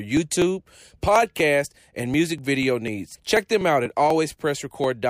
YouTube, podcast, and music video needs. Check them out at alwayspressrecord.com.